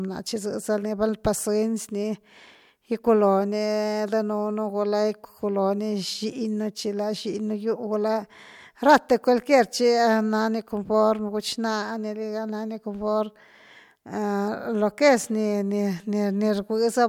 bná, chi zëza ní val pacënci ni giculooni danuunu gula gula giculooni xiñnu chila xiñnu giu gulá rathe cualquier chi nani conform guchnániligha, nani conform, lo que es ni-ni-ni rgui sa